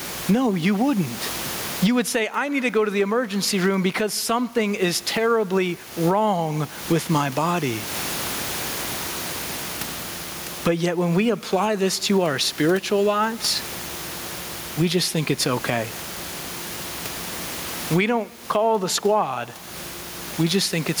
No, you wouldn't you would say, I need to go to the emergency room because something is terribly wrong with my body. But yet, when we apply this to our spiritual lives, we just think it's okay. We don't call the squad, we just think it's